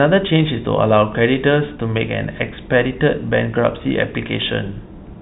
another change is to allow creditors to make an expedited bankruptcy application